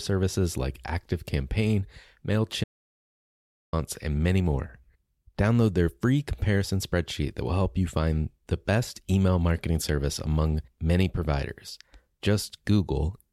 services like ActiveCampaign, MailChimp, GetResponse, and many more. Download their free comparison spreadsheet that will help you find the best email marketing service among many providers. Just Google